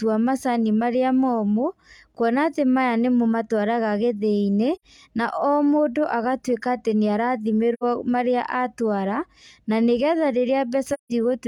macani marĩa momũ. Kwona atĩ maya nĩmo matwaragwo gĩthĩi-inĩ na o mũndũ agatuĩka atĩ nĩ arathimĩrwo marĩa atwara, na nĩgetha rĩrĩa mbeca cigũtuĩka